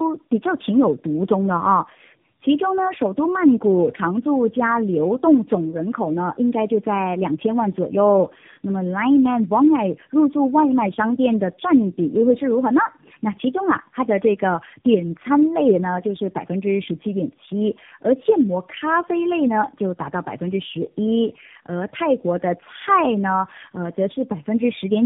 比较情有独钟的啊。其中呢，首都曼谷常住加流动总人口呢，应该就在两千万左右。那么，Line Man Wongi 入驻外卖商店的占比又会是如何呢？那其中啊，它的这个点餐类呢，就是百分之十七点七，而现磨咖啡类呢，就达到百分之十一。而泰国的菜呢，呃，则是百分之十点